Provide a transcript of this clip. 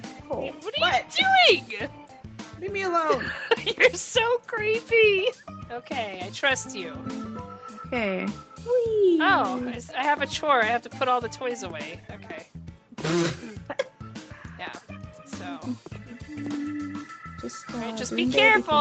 what are what? you doing? Leave me alone. You're so creepy. Okay, I trust you. Okay. Whee. Oh, I have a chore. I have to put all the toys away. Okay. yeah, so. Just, right, uh, just be careful.